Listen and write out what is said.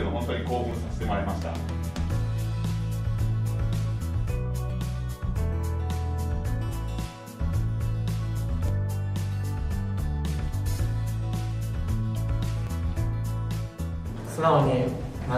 ど本当に興奮させてもらいました素直にま